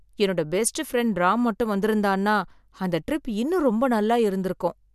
என்னோட best friend Ram மட்டும் வந்திருந்தான்னா, அந்த ட்ரிப் இன்னும் ரொம்ப நல்லா இருந்திருக்கும்.